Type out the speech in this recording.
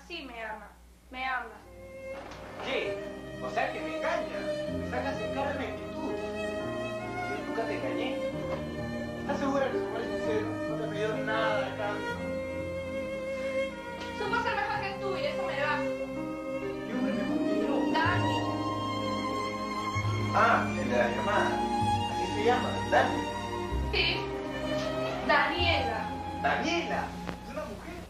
sí me ama. Me ama. ¿Qué? O sea que me engañas. Me sacas en cara de actitud. Yo nunca te engañé. ¿Estás segura que somos sincero? No te he pedido nada a cambio. Supo ser mejor que tú y eso me basta. ¿Qué hombre mejor que yo? Dani. Ah, el de la llamada. Así se llama, Dani. Sí. Daniela. Daniela. Es una